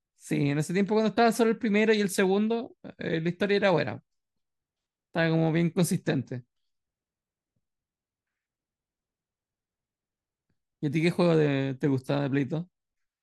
sí, en ese tiempo cuando estaba solo el primero y el segundo, eh, la historia era buena. está como bien consistente. ¿Y a ti qué juego de- te gustaba de Play 2?